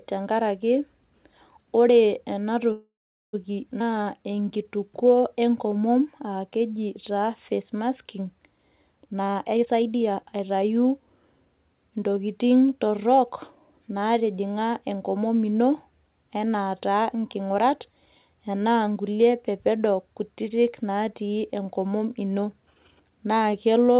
tenkaraki ore ena toki naa enkitukuo enkomom aa keji taa face masking naa ekisaidia aitayu ntokitin torrok natijinga enkomom ino ena taa nkingurat enaa nkulie pepedok kutitik natii enkomom ino naa kelo